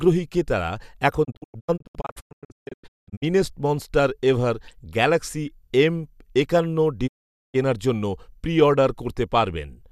আগ্রহী ক্রেতারা এখন দুর্দান্ত পারফরমেন্সের ‘meanest monster ever’ Galaxy M একান্ন কেনার জন্য প্রি অর্ডার করতে পারবেন